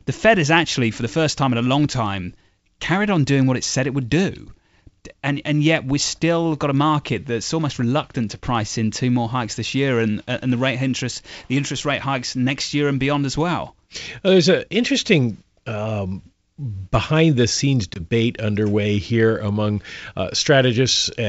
the Fed is actually, for the first time in a long time, carried on doing what it said it would do and and yet we have still got a market that's almost reluctant to price in two more hikes this year, and uh, and the rate interest, the interest rate hikes next year and beyond as well. well uh, there's an interesting. Um behind the scenes debate underway here among uh, strategists